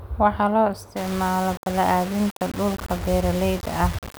Waxa loo isticmaalaa balaadhinta dhulka beeralayda ah.